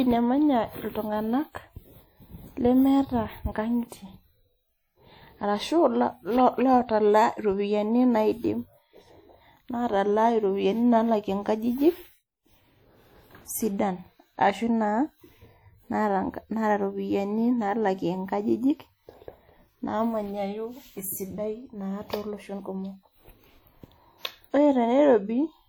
nemanya iltung'ana lemeeta nkang'itie arashu otalaa eropiani nalakie nkajijik sidan arashu Natalaa eropiani nalakie nkajijik namanyayu naa too loshon kumok Nairobi